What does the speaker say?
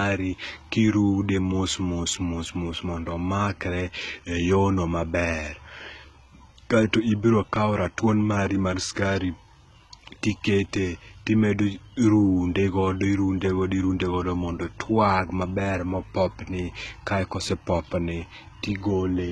mari kirude mos mos mos mondo omakre e yono maber kaito ibiro kaw ratuon mari mar sukari to ikete timedo runde godo, irund godo, irunde godo mondo otwag maber ma opopni kae koseponi tih=gole